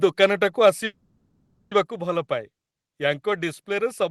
ଦୋକାନଟାକୁ ଆସିବାକୁ ଭଲ ପାଏ। ୟାଙ୍କ ଡିସ୍‌ପ୍ଲେରେ